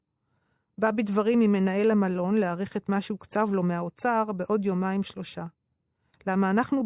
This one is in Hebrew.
בא בדברים עם מנהל המלון להעריך את מה שהוקצב לו מהאוצר בעוד יומיים-שלושה. למה אנחנו